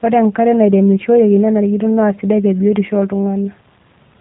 Ore enkare nairemishoreki nenarikino naasidai tebiotisho oltung'ana.